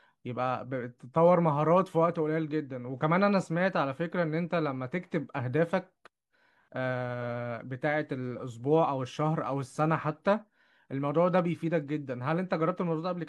يبقى ب- تطور مهارات في وقت قليل جدا وكمان انا سمعت على فكرة ان انت لما تكتب اهدافك آه، بتاعة الأسبوع أو الشهر أو السنة حتى الموضوع ده بيفيدك جدا هل أنت جربت الموضوع ده قبل